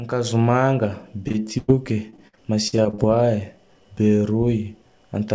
Akazomanga, Betioky, Masiaboay, Beroy,